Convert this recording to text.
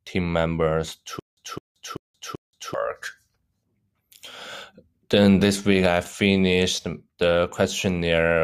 team members work. Then this week I finished the questionnaire